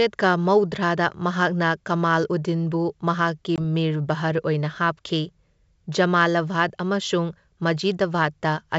ꯃꯧꯗ꯭ꯔꯥꯗ ꯃꯍꯥꯛꯅ ꯀꯃꯥꯜꯎꯗꯗꯤꯟꯕꯨ ꯃꯍꯥꯛꯀꯤ ꯃꯤꯔ ꯕꯍꯔ ꯑꯣꯏꯅ ꯍꯥꯞꯈꯤ, ꯖꯃꯂꯥꯕꯥꯗ ꯑꯃꯁꯨꯡ ꯃꯖꯤꯗꯥꯕꯥꯗꯇ